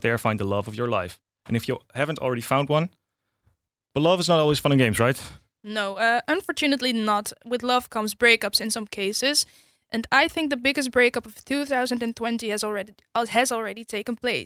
there find the love of your life. And if you haven't already found one, but love is not always fun in games, right? No, uh, unfortunately not. With love comes breakups in some cases, and I think the biggest breakup of 2020 has already uh, has already taken place.